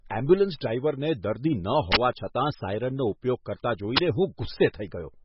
Ambulance ડ્રાઈવરને દર્દી ન હોવા છતાં સાયરનનો ઉપયોગ કરતા જોઈને હું ગુસ્સે થઈ ગયો.